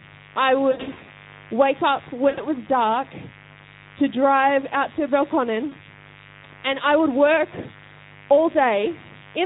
I would wake up when was dark to drive out to Belconnen, and I would work all day in